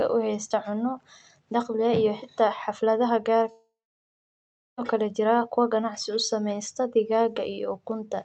sameyso